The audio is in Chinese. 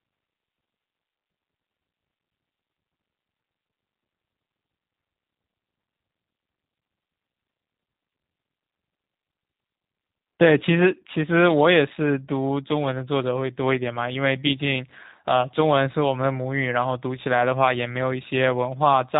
对，其实其实我也是读中文的作者会多一点嘛，因为毕竟，呃，中文是我们的母语，然后读起来的话也没有一些文化障